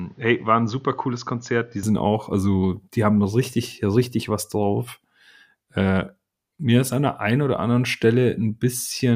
hey, war ein super cooles Konzert. Die sind auch, also die haben richtig, richtig was drauf. Äh, mir ist an der einen oder anderen Stelle ein bisschen